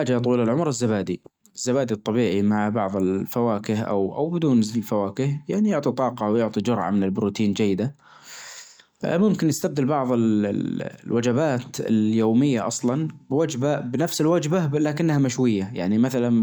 حاجة يا طويل العمر الزبادي الزبادي الطبيعي مع بعض الفواكه أو-أو بدون فواكه يعني يعطي طاقة و يعطي جرعة من البروتين جيدة، ممكن يستبدل بعض ال-الوجبات اليومية أصلا بوجبة بنفس الوجبة لكنها مشوية يعني مثلا